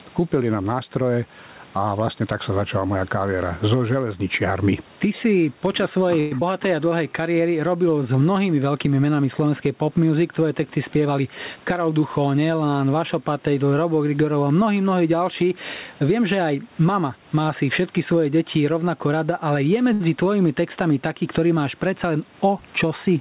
kúpili nám nástroje, a vlastne tak sa začala moja kariéra so železničiarmi. Ty si počas svojej bohatej a dlhej kariéry robil s mnohými veľkými menami slovenskej pop music. Tvoje texty spievali Karol Ducho, Nelan, Vašo Patejdl, Robo Grigorov a mnohí, mnohí ďalší. Viem, že aj mama má si všetky svoje deti rovnako rada, ale je medzi tvojimi textami taký, ktorý máš predsa len o čo si